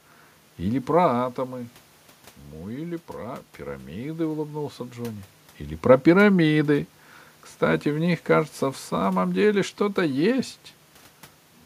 Или про атомы? Ну, или про пирамиды, улыбнулся Джонни. Или про пирамиды. Кстати, в них, кажется, в самом деле что-то есть.